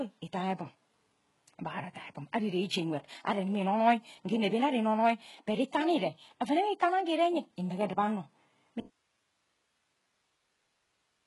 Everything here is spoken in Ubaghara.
idai ibum ubaghara idai ibum ari ari ire ije nkwed ari iguni inonoyi nghe igun nne ari igimi inonoyi ikana ire enyen awe ikana ije iren jek ime ke edibo onno